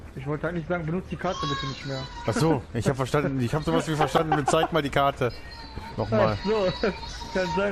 ich wollte eigentlich sagen, benutzt die Karte bitte nicht mehr. Ach so, ich habe verstanden, ich habe sowas wie verstanden zeig mal die Karte. Nochmal. Ach so, kann sein,